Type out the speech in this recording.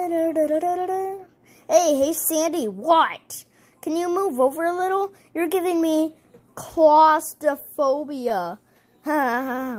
Hey, hey, Sandy, what? Can you move over a little? You're giving me claustrophobia. get